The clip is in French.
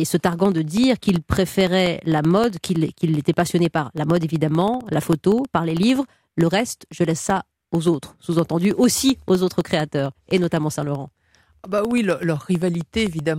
se targuant de dire qu'il préférait la mode, qu'il était passionné par la mode évidemment, la photo, par les livres. Le reste, je laisse ça aux autres, sous-entendu aussi aux autres créateurs, et notamment Saint-Laurent. Ah bah oui, leur rivalité, évidemment,